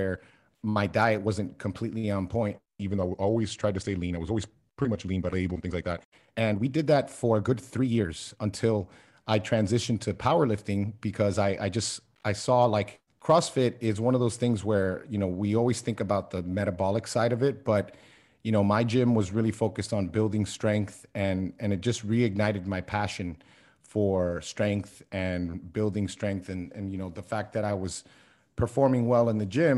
where my diet wasn't completely on point, even though I always tried to stay lean. I was always pretty much lean by label and things like that. And we did that for a good three years until I transitioned to powerlifting because I I just I saw like CrossFit is one of those things where you know we always think about the metabolic side of it, but you know, my gym was really focused on building strength and and it just reignited my passion for strength and building strength and and you know, the fact that I was performing well in the gym